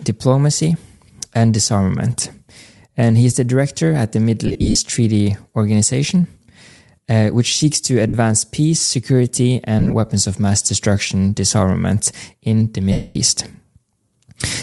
diplomacy, and disarmament, and he is the director at the Middle East Treaty Organization uh, which seeks to advance peace, security, and weapons of mass destruction disarmament in the Middle East.